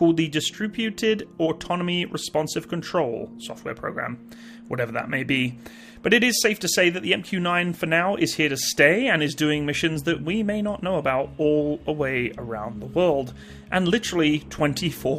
called the Distributed Autonomy Responsive Control software program, whatever that may be. But it is safe to say that the MQ-9 for now is here to stay and is doing missions that we may not know about all the way around the world, and literally 24-7,